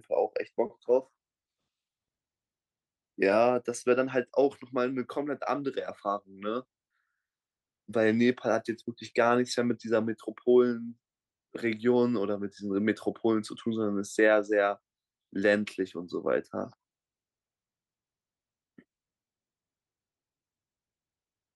Fall auch echt Bock drauf. Ja, das wäre dann halt auch nochmal eine komplett andere Erfahrung, ne? weil Nepal hat jetzt wirklich gar nichts mehr mit dieser Metropolenregion oder mit diesen Metropolen zu tun, sondern ist sehr, sehr ländlich und so weiter.